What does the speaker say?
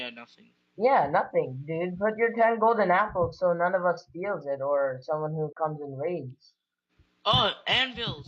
nothing. Yeah, nothing, dude. Put your ten golden apples so none of us steals it or someone who comes and raids. Oh, anvils!